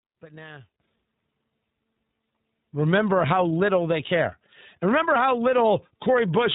But nah. Remember how little they care. And remember how little Cori Bush,